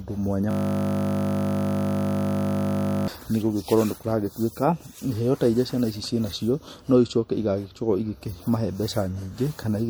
mwanya nĩ gũgĩkorwo nĩ kũragĩtuĩka, iheo ta iria ciana ici ciĩnacio, no icoke igagĩkorwo ikamahe mbeca nyingĩ, kana